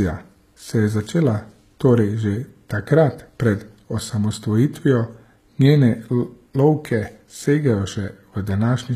se je začela torej že takrat pred osamosvojitvijo, njene lovke segajo še v današnji